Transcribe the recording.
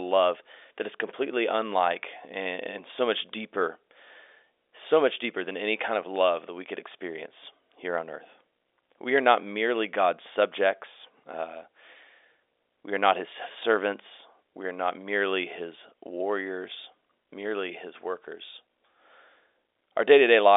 love that is completely unlike and, and so much deeper, so much deeper than any kind of love that we could experience here on earth. We are not merely God's subjects. Uh, we are not his servants. We are not merely his warriors, merely his workers. Our day-to-day lives